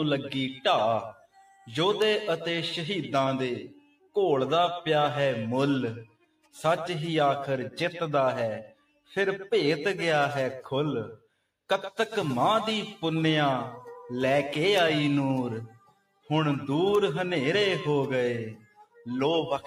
ਲੱਗੀ ਢਾ ਯੋਧੇ ਅਤੇ ਸ਼ਹੀਦਾਂ ਦੇ ਦਾ ਪਿਆ ਹੈ ਮੁੱਲ ਸੱਚ ਹੀ ਆਖਰ ਜਿੱਤਦਾ ਹੈ ਫਿਰ ਭੇਤ ਗਿਆ ਹੈ ਖੁੱਲ ਕਤਕ ਮਾਂ ਦੀ ਪੁੰਨਿਆ ਲੈ ਕੇ ਆਈ ਨੂਰ ਹੁਣ ਦੂਰ ਹਨੇਰੇ ਹੋ ਗਏ ਲੋ